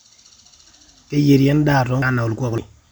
keyieri endaa toonkotoi enaa olkuak